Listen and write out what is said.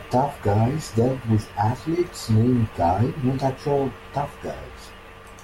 "Tough Guys" dealt with athletes named Guy, not actual tough guys.